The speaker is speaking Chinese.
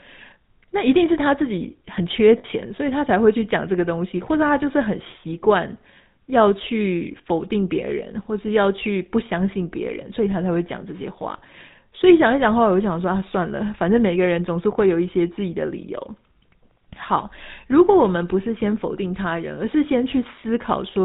那一定是他自己很缺钱，所以他才会去讲这个东西，或者他就是很习惯要去否定别人，或是要去不相信别人，所以他才会讲这些话。所以想一想，后来我就想说啊，算了，反正每个人总是会有一些自己的理由。好，如果我们不是先否定他人，而是先去思考说，